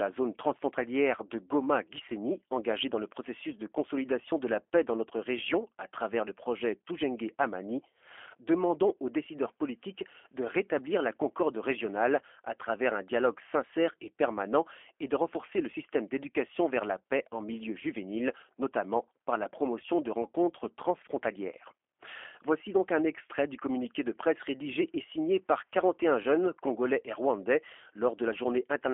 la zone transfrontalière de Goma-Giséni, engagée dans le processus de consolidation de la paix dans notre région à travers le projet Toujenge Amani, demandons aux décideurs politiques de rétablir la concorde régionale à travers un dialogue sincère et permanent et de renforcer le système d'éducation vers la paix en milieu juvénile, notamment par la promotion de rencontres transfrontalières. Voici donc un extrait du communiqué de presse rédigé et signé par 41 jeunes congolais et rwandais lors de la Journée